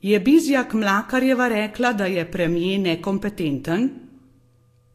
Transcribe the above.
Je Bizjak Mlakarjeva rekla, da je premier nekompetenten?